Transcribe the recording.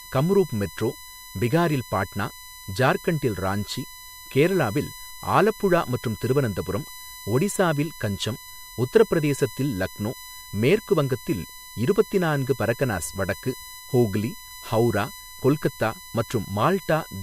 Kamrup metro பீகாரில் பாட்னா ஜார்க்கண்டில் ராஞ்சி கேரளாவில் ஆலப்புழா மற்றும் திருவனந்தபுரம் ஒடிசாவில் கஞ்சம் உத்தரப்பிரதேசத்தில் லக்னோ மேற்கு வங்கத்தில் இருபத்து நான்கு பரகனாஸ் வடக்கு, ஹூக்லி, ஹவுரா, கொல்கத்தா மற்றும் மால்டா